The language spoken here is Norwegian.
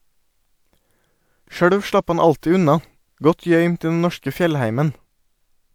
Sjølv slapp han alltid unna , godt gøymd i den norske fjellheimen.